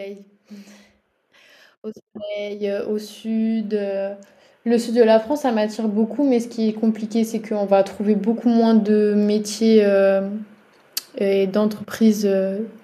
Au soleil, heu, au sud, heu, le sud de la France, ça m'attire beaucoup, mais ce qui est compliqué, c'est qu'on va trouver beaucoup moins de métiers, hem et d'entreprises, heu,